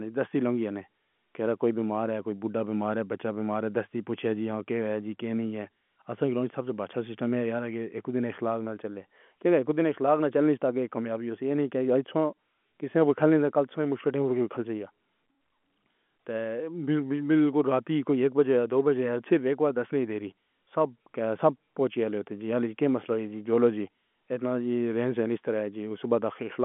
نیں، دس لوں گی ہے نہ کوئی بیمار ہے، کوئی بُڈھّا بیمار ہے، بچّہ بیمار ہے۔ دس پُچھئے جی آؤ کیا ہے جی دے نیں ہے۔ سارے لوک سبھ توں اچھّا سسٹم ہے یار دا۔ اک دن اختیار چلے۔ دیکھو دن اختیار وچ چلݨ تک اک کامیابی ہوویگی۔ کِسے ہور کوں نیں۔ تو کل توں مشکل ہویا کیوں؟ چاہیے تو بلکل راتی کوں اک بجے یا دو بجے صرف اک واری دس وچ دیری سب دے سب پُجّھ جاں تو جی دا مسلہ جی جولو جی، ایݨا جی رہݨ سے نیں طرح جی اُس وخت اخلاق